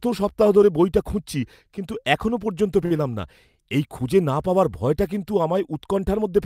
সপ্তাহ ধরে বইটা খুঁজছি কিন্তু এখনও পর্যন্ত পেলাম না। এই খুঁজে না পাওয়ার ভয়টা কিন্তু আমায় উৎকণ্ঠার মধ্যে